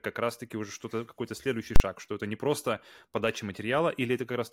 как раз-таки уже что-то, какой-то следующий шаг, что это не просто подача материала, или это как